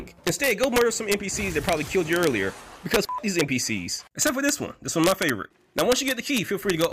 Instead, go murder some NPCs that probably killed you earlier, because these NPCs. Except for this one, this one's my favorite. Now once you get the key, feel free to go